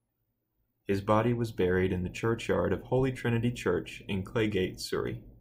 His body was buried in the churchyard of Holy Trinity Church, in Claygate, Surrey.